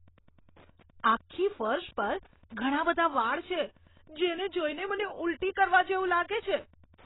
આખી ફર્શ પર ઘણા બધા વાળ છે. તેને જોઈને મને ઊલટી કરવા જેવું લાગે છે.